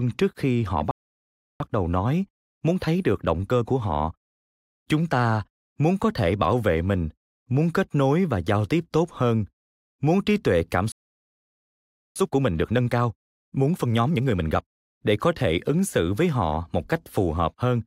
trước khi họ bắt đầu nói muốn thấy được động cơ của họ chúng ta muốn có thể bảo vệ mình muốn kết nối và giao tiếp tốt hơn muốn trí tuệ cảm xúc của mình được nâng cao muốn phân nhóm những người mình gặp để có thể ứng xử với họ một cách phù hợp hơn